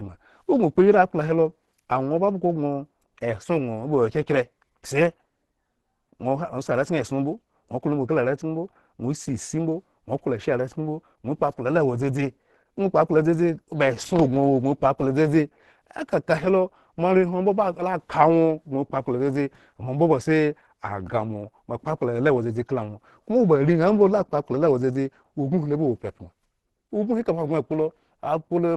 ogŋ okpo irii akpla helo aŋwo babhgo gŋo esonhŋo bawo kyakyre pse, ŋwo si arechiken eson mbo, ŋwo kpo akpla elzadzi eka kahe lo moarehwon ambo laka ŋwo gŋo okpo akpla dzaelzi mo ambo oba si agah mo, mo ba akpo akpla lawo dzadzi kala ŋwo la kpoaklpa lawo dzadzi ubin hi lo ba wo pyapyan, ubinhi eka ahogbren akppolo akpo